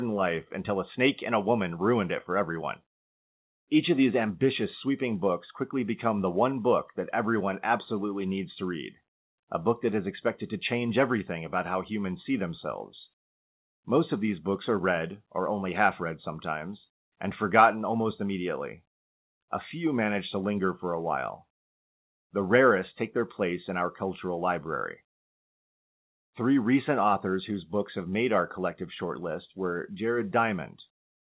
life until a snake and a woman ruined it for everyone. Each of these ambitious, sweeping books quickly become the one book that everyone absolutely needs to read, a book that is expected to change everything about how humans see themselves. Most of these books are read, or only half read sometimes, and forgotten almost immediately. A few manage to linger for a while. The rarest take their place in our cultural library. Three recent authors whose books have made our collective shortlist were Jared Diamond,